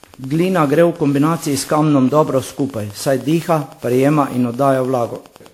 Glina gre v kombinaciji s kamnom dobro skupaj, saj diha, prejema in oddaja vlago.